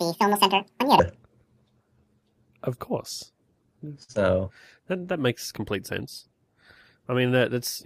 the film will center on Yoda. Of course. So that that makes complete sense. I mean that that's